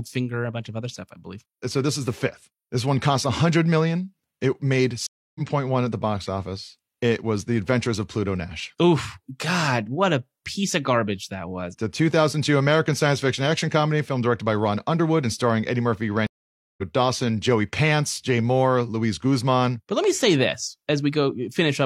Goldfinger, a bunch of other stuff, I believe. So this is the fifth. This one cost 100 million. It made 7.1 at the box office. It was The Adventures of Pluto Nash. Oof, God, what a piece of garbage that was. The 2002 American science fiction action comedy film directed by Ron Underwood and starring Eddie Murphy, Randy Dawson, Joey Pants, Jay Mohr, Luis Guzmán. But let me say this as we go finish